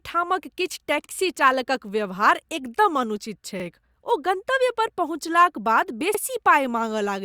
एहिठामक किछु टैक्सी चालकक व्यवहार एकदम अनुचित छैक, ओ गन्तव्य पर पहुँचलाक बाद बेसी पाइ माँगय